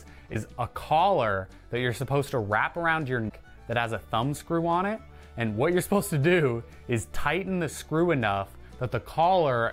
is a collar that you're supposed to wrap around your neck that has a thumb screw on it, and what you're supposed to do is tighten the screw enough that the collar